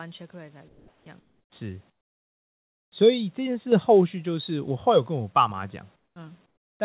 欢 check r e 还是怎样。是，所以这件事后续就是我后来有跟我爸妈讲，嗯，但